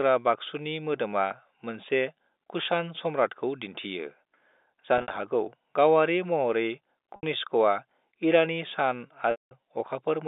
बाक्सुनि मोदोमा मोनसे कुषाण सम्राटखौ दिन्थियो, जानो हागौ गावारि महरै कनिष्कआ, ईरानी सान अखाफोर